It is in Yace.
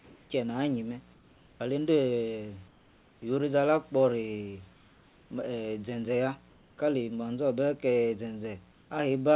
chei nah nyi meh, kaleindeeeh, owio rizi alah-kpori eeeh zen-zen yah, kali manzorbeh keh zen-zen ah